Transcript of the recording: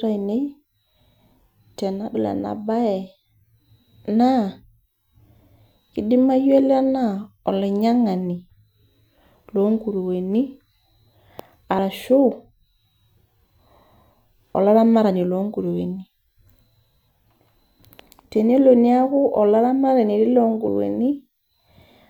ainei, tenadol ebae, naa, idimayu ele naa olainyang'ani lonkurueni, arashu olaramatani lonkurueni. Tenelo niaku olaramatani lonkurueni,